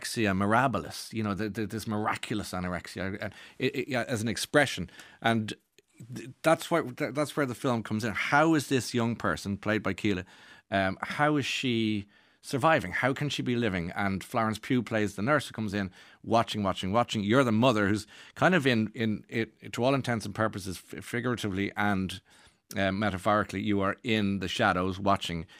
mirabilis. You know, the, the, this miraculous anorexia uh, uh it, it, yeah, as an expression, and that's why that's where the film comes in. How is this young person, played by Kíla, um, how is she? surviving? How can she be living? And Florence Pugh plays the nurse who comes in, watching, watching, watching. You're the mother who's kind of in in it to all intents and purposes, figuratively and uh, metaphorically, you are in the shadows watching